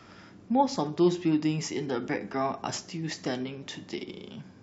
most of those buildings in the background are still standing today